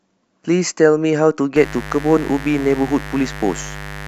please tell me how to get to Kebun Ubi Neighbourhood Police Post